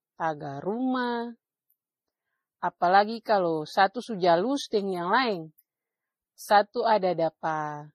tagal rumah, apalagi kalu satu su jalus deng yang laeng, satu ada dapa